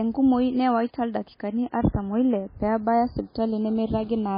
enkumoi newaita ildakikani artam oile pee ebaya sipitali nemeiragi